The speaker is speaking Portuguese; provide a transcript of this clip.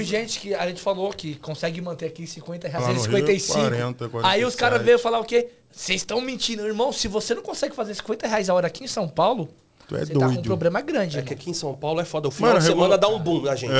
e... gente que a gente falou que consegue manter aqui 50 reais às vezes 55. Rio, 40, aí os caras veio falar o quê? Vocês estão mentindo, irmão. Se você não consegue fazer 50 reais a hora aqui em São Paulo, Tu é você doido. tá com um problema grande. É irmão. que aqui em São Paulo é foda. O final Mano, de semana regula... dá um boom na gente.